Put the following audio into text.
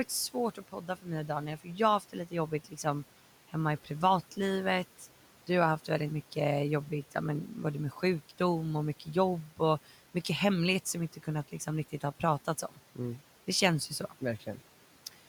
varit svårt att podda för mig och Daniel, för jag har haft det lite jobbigt liksom, hemma i privatlivet du har haft väldigt mycket jobbigt, ja, men både med sjukdom och mycket jobb och mycket hemlighet som inte kunnat liksom riktigt ha pratats om. Mm. Det känns ju så. Verkligen.